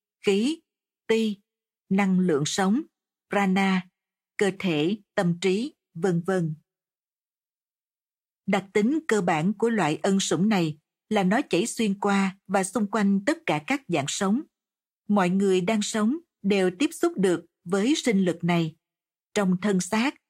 khí, ti, năng lượng sống, prana, cơ thể, tâm trí, vân vân. Đặc tính cơ bản của loại ân sủng này là nó chảy xuyên qua và xung quanh tất cả các dạng sống. Mọi người đang sống đều tiếp xúc được với sinh lực này. Trong thân xác,